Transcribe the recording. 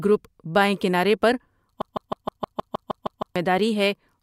group بائیں کنارے پر ، داری ہے